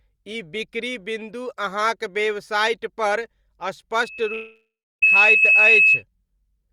ई बिक्री बिन्दु अहाँक वेबसाइटपर स्पष्ट देखाइत अछि।